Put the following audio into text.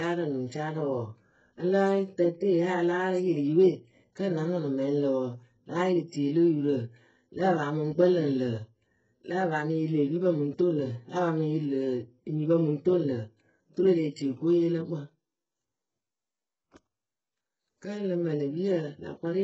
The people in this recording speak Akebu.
nuŋcaarǝ wɔɔ, a láa yɨ we, a láa yɩrɩ yɨ we kǝ́ na nɔnɔmɛɛ ŋ lǝ wǝ, láa yɩrɩ tie lo yurǝ? Lah pa ya mɨ ŋ kpǝlǝŋ lǝ̈?. lah pa mɨ ŋ yɩrɩ lë pipǝ mɨ ŋ toŋ lǝ̈, lah pa mɨ ŋ yɩrɩ lë nyipǝ mɨ ŋ toŋ lǝ̈, turu e leh ci ko yɨwe lǝ kpǝŋ Kǝ́ ǝ lǝ mǝ lë piyǝ lä kɔrɩ